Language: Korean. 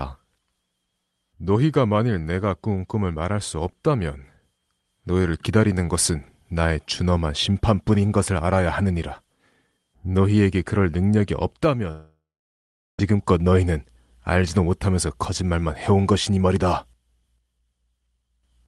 너희가 만일 내가 꾼 꿈을 말할 수 없다면 너희를 기다리는 것은 나의 준엄한 심판뿐인 것을 알아야 하느니라. 너희에게 그럴 능력이 없다면 지금껏 너희는 알지도 못하면서 거짓말만 해온 것이니 말이다.